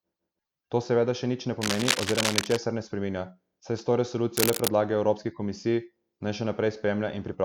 To seveda še nič ne pomeni oziroma ničesar ne spreminja, saj s to resolucijo le predlagajo Evropski komisiji, naj še naprej spremlja in